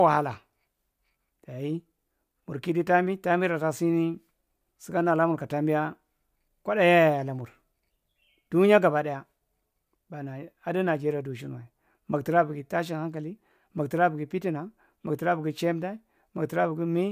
wahala. Dayi murkidu tambi tambi ratasini siganalamur kataambia kwaadaa’ya yae lamur dunya gab- daya adi nigeria dukshin wo mugtara vigi tashin hankali, muktra vigi pituna, mugtra vigi chem’ndae muk- tra vigi mie